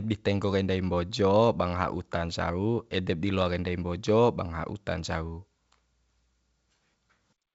di tenggo kai ndai mbojo ba ngaha uta ncau ede di loa kai ndai mbojo ba ngaha uta ncau